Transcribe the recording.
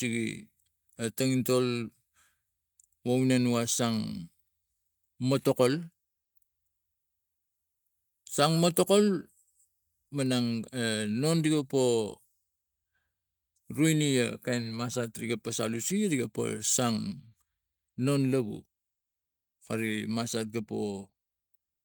sege a tongintol wo na no asung notokol sung notokol ma nung a non riga po ruine a kain masat riga pasal use riga po sung non lau kari masat iga po